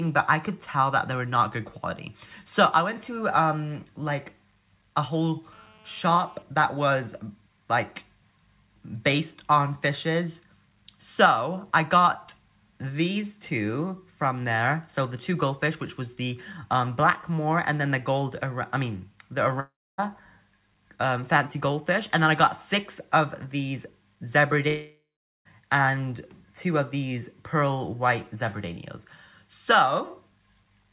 but I could tell that they were not good quality. So I went to, um, like, a whole shop that was, like, based on fishes. So I got these two from there. So the two goldfish, which was the um, moor and then the gold, I mean, the Oranda um, fancy goldfish. And then I got six of these zebra and two of these pearl white zebra danios. So